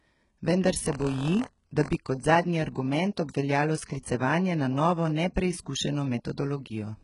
Vendar se boji, da bi kot zadnji argument obveljalo sklicevanje na novo nepreizkušeno metodologijo.